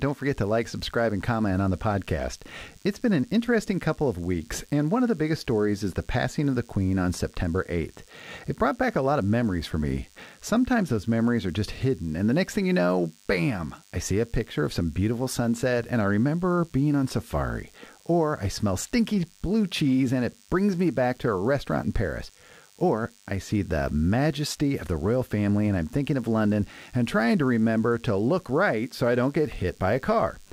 don't forget to like, subscribe, and comment on the podcast. It's been an interesting couple of weeks, and one of the biggest stories is the passing of the Queen on September 8th. It brought back a lot of memories for me. Sometimes those memories are just hidden, and the next thing you know, bam, I see a picture of some beautiful sunset, and I remember being on safari. Or I smell stinky blue cheese, and it brings me back to a restaurant in Paris or I see the majesty of the royal family and I'm thinking of London and trying to remember to look right so I don't get hit by a car.